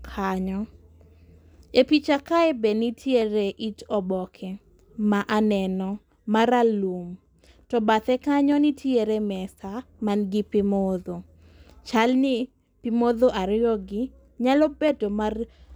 kanyo,e picha kae be nitiere it oboke ma aneno ma ralum, to bathe kanyo nitiere mesa manigi pi modho, chalni pi modho ariogi nyalo bedo mar